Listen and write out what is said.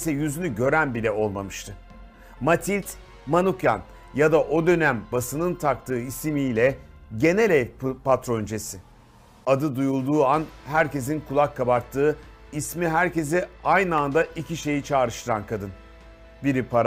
yüzünü gören bile olmamıştı. Matilt Manukyan ya da o dönem basının taktığı isimiyle genel ev patroncesi. Adı duyulduğu an herkesin kulak kabarttığı, ismi herkesi aynı anda iki şeyi çağrıştıran kadın. Biri para,